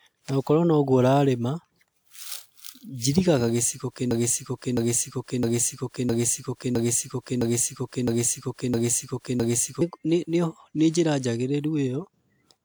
na gũkorwo noguo ũrarĩma, njirigaga gĩcigo kĩnini nĩ njĩra njagĩrĩru ĩyo,